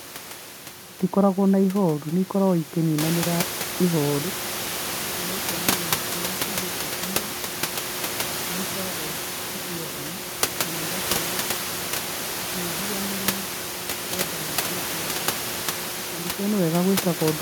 itikoragwo na ihoru, nĩ ikoragwo ikĩninanĩra ihoru. Nayo nĩ kuonania rĩrĩa cigĩtwo hamwe, nĩ ikoragwo ikĩendana ona igakorwo ikĩiguanĩra kwenda mũndũ ũcio ũngĩ, na nĩkĩo nĩ wega gwĩkaga ũndũ